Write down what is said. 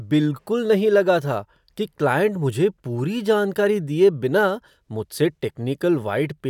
बिलकुल नहीं लगा था कि क्लाइंट मुझे पूरी जानकारी दिए बिना मुझसे टेक्निकल व्हाइट